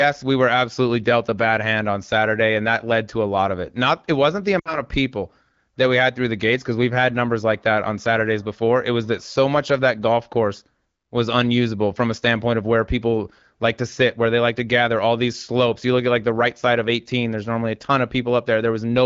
Yes, we were absolutely dealt a bad hand on Saturday, and that led to a lot of it. Not it wasn't the amount of people that we had through the gates because we've had numbers like that on Saturdays before. It was that so much of that golf course was unusable from a standpoint of where people like to sit, where they like to gather, all these slopes. You look at like the right side of 18, there's normally a ton of people up there. There was